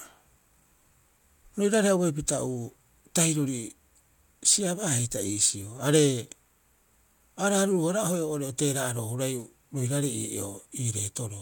roiraareha ubai pita uu u, tahirori siabaahe hita iisii, are araaruru- hara'ohe oo'ore o teera'aroo huraiiu oiraarei ii'oo ii reetoroo.